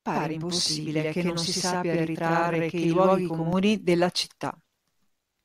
Pare impossibile che non si sappia ritrarre che i luoghi comuni della città.